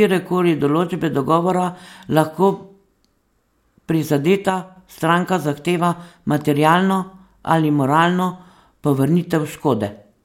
katerekoli določbe dogovora lahko prizadeta stranka zahteva materialno ali moralno povrnitev škode.